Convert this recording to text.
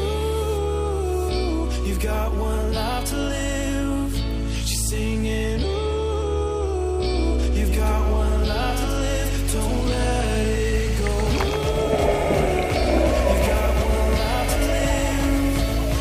Ooh.